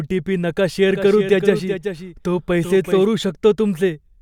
OTP. नका share करू त्याच्याशी. तो पैसे चोरू शकतो तुमचे.